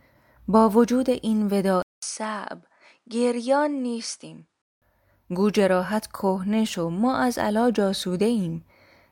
با وجود این وداع صعب گریان نیستیم گو جراحت کهنه شو ما از علاج آسوده ایم